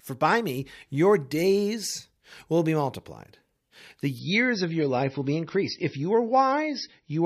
For by me your days will be multiplied. The years of your life will be increased. If you are wise, you